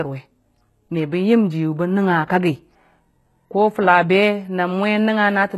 we mebən yəm jii bən nəngnga a kakgi ku fula be nən nən nəngnga nae